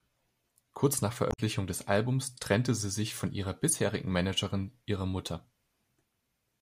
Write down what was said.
Kurz nach Veröffentlichung des Albums trennte sie sich von ihrer bisherigen Managerin, ihrer Mutter.